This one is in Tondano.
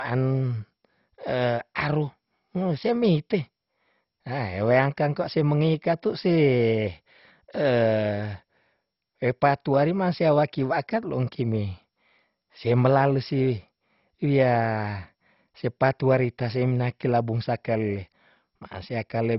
maan aru ngsemit ewaya ngkang kwa semi katu s patu wari mase waki waakan loong ki mei sei melalu si wia sepatu warita semina ki labung sakalele maasiaka